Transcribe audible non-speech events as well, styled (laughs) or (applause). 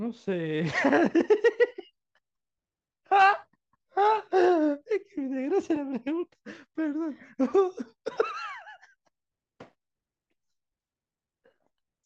sé. (laughs) Es que me desgracia la pregunta. Perdón. (laughs)